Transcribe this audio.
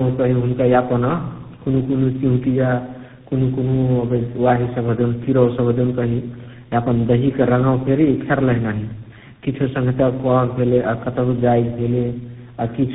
देउकही हुनुका यापन कुनुहु कुनुहु चिहुतिया, कुनुहु कुनुहु वाही एबे किरवा सबह देउनकही यापन दहिक रङवा फेरी फेरह् नाही । किछो सँगहतियावके कहाँले भेले अ कतहु जाएके भेले अ किचो